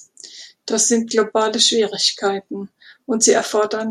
Das sind globale Schwierigkeiten, und sie erfordern